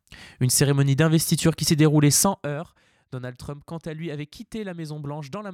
Une cérémonie d'investiture qui s'est déroulée sans heurts. Donald Trump, quant à lui, avait quitté la Maison-Blanche dans la